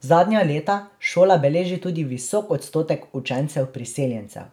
Zadnja leta šola beleži tudi visok odstotek učencev priseljencev.